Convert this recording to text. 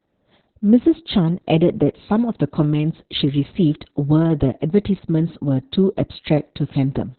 Misses Chan added that some of the comments she received were that advertisements were too abstract to fathom